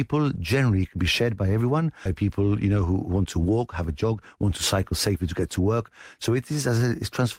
people generally. It can be shared by everyone by people, you know, who want to walk walk, have a jog, want to cycle safely to get to work. So it is as it's